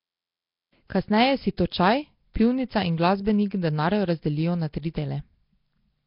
Kasneje si točaj, pivnica in glasbenik denar razdelijo na tri dele.